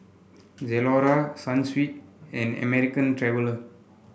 Zalora Sunsweet and American Traveller